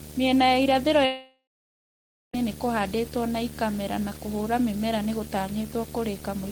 Miena ya irathĩro nĩkũhandĩtwo na ikamera na kũhũũra mĩmera nĩgũtanyĩtwo kũrĩka